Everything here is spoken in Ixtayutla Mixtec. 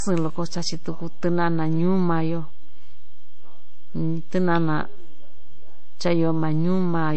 loko chachi tuku tɨnana ñuu maa‑yo tɨnana chaa iyo maa ñuu maa‑yo